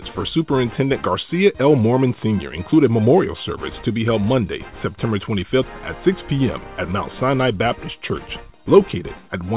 for Superintendent Garcia L. Mormon Sr. include a memorial service to be held Monday, September 25th at 6 p.m. at Mount Sinai Baptist Church, located at